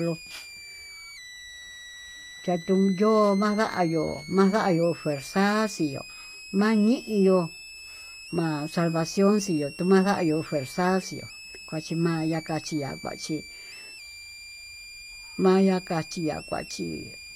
chatunyo'ó mandayo'ó, naya yuu fuerza xi'ó mani'iyo ma'a salvación xi'ó tundavayu fuerza xi'ó kuachimaya kaxiá kuachí, mayá kuachía kachí